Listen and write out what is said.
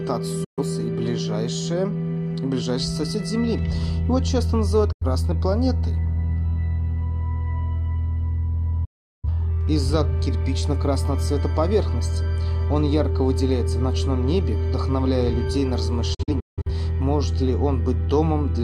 от Солнца и ближайшая, и ближайший сосед Земли. Его часто называют «красной планетой». из-за кирпично-красного цвета поверхности. Он ярко выделяется в ночном небе, вдохновляя людей на размышления. Может ли он быть домом для